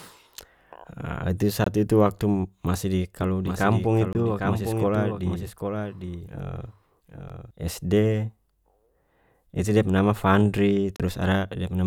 itu satu itu waktu masih di kalu di kampung itu waktu masih skolah di SD itu dia pe nama fandri trus ada dia pe nama